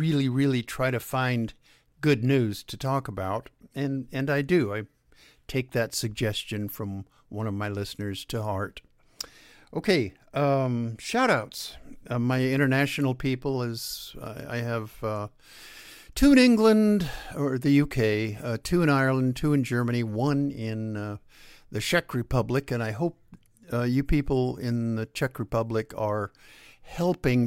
really, really try to find good news to talk about, and and I do. I take that suggestion from one of my listeners to heart. Okay, um, shout outs. Uh, my international people is I have uh, two in England or the UK, uh, two in Ireland, two in Germany, one in uh, the Czech Republic, and I hope you people in the Czech Republic are helping